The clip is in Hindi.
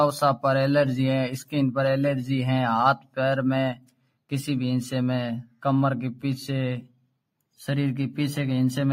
तवसा पर एलर्जी है स्किन पर एलर्जी है हाथ पैर में किसी भी हिस्से में कमर के पीछे शरीर के पीछे के हिस्से